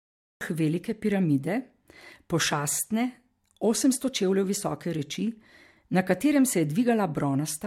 Velike piramide, pošastne, osemsto čevljev visoke reči, na katerem se je dvigala bronasta